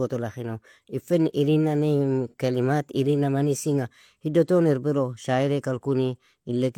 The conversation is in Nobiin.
koto lahino? In fenni irinane in كلمات irinan manisinga hiddo ton irbiro? شاعر eakal kuni ilekin